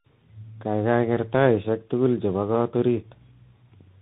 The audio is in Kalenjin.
Kaikai ker taishek tugul chebo kot orit